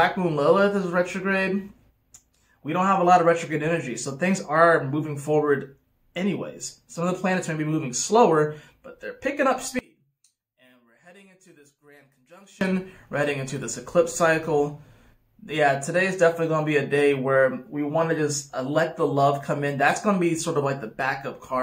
Black Moon Lilith is retrograde. We don't have a lot of retrograde energy, so things are moving forward anyways. Some of the planets may be moving slower, but they're picking up speed and we're heading into this grand conjunction, we're heading into this eclipse cycle. Yeah, today is definitely going to be a day where we want to just uh, let the love come in. That's going to be sort of like the backup